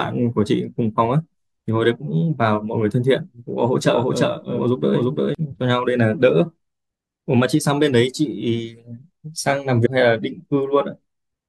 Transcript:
bạn của chị cùng phòng á thì hồi đấy cũng vào mọi người thân thiện cũng có hỗ trợ ờ, cũng có giúp đỡ cho nhau đây là đỡ Ủa mà chị sang bên đấy chị sang làm hay là định cư luôn ạ